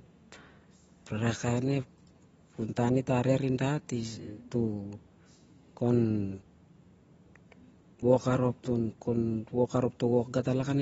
ep rarakai nah ep kuntan i- tari arin dat khon wuvur arop toh wuvur tahonep